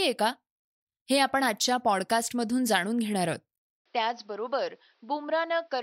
आहे का हे आपण आजच्या पॉडकास्टमधून जाणून घेणार आहोत त्याचबरोबर बुमरानं